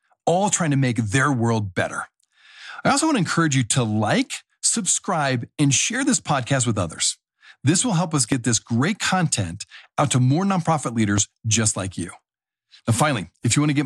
all trying to make their world better. I also want to encourage you to like, subscribe, and share this podcast with others. This will help us get this great content out to more nonprofit leaders just like you. Now, finally, if you want to get